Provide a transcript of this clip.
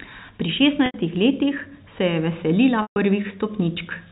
Pri šestnajstih letih se je veselila prvih stopničk.